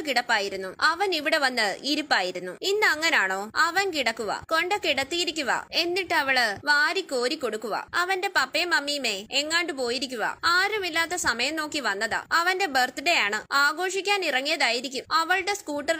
കിടപ്പായിരുന്നു അവൻ ഇവിടെ വന്ന് ഇരിപ്പായിരുന്നു ഇന്ന് അങ്ങനാണോ അവൻ കിടക്കുക കൊണ്ട കിടത്തിയിരിക്കുക എന്നിട്ട് അവള് വാരി കോരി കൊടുക്കുക അവന്റെ പപ്പയും മമ്മിയുമേ എങ്ങാണ്ട് പോയിരിക്കുക ആരുമില്ലാത്ത സമയം നോക്കി വന്നതാ അവന്റെ ബർത്ത്ഡേ ആണ് ആഘോഷിക്കാൻ ഇറങ്ങിയതായിരിക്കും അവളുടെ സ്കൂട്ടറിലെ